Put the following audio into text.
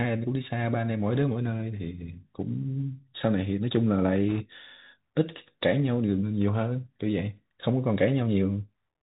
hai anh cũng đi xa ba anh em mỗi đứa mỗi nơi thì cũng sau này thì nói chung là lại ít cãi nhau nhiều, nhiều hơn kiểu vậy không có còn cãi nhau nhiều